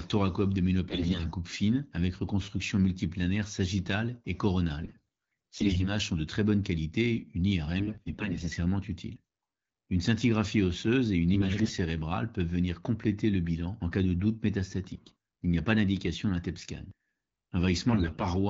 thoraco munopelvien à coupe fine avec reconstruction multiplanaire sagittale et coronale. Si les images sont de très bonne qualité, une IRM n'est pas nécessairement utile. Une scintigraphie osseuse et une imagerie cérébrale peuvent venir compléter le bilan en cas de doute métastatique. Il n'y a pas d'indication d'un e scan. Un de la paroi